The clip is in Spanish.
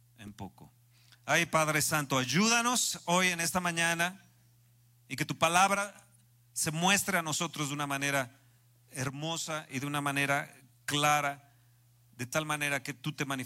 en poco. Ay Padre Santo, ayúdanos hoy en esta mañana y que tu palabra se muestre a nosotros de una manera hermosa y de una manera clara, de tal manera que tú te